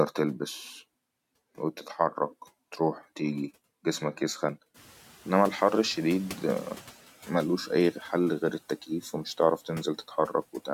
تلبس وتتحرك تروح تيجي جسمك يسخن أنما الحر الشديد ملوش اي حل غير التكييف ومش تعرف تنزل تتحرك وتعمل